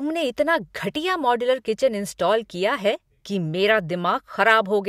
तुमने इतना घटिया मॉड्यूलर किचन इंस्टॉल किया है कि मेरा दिमाग खराब हो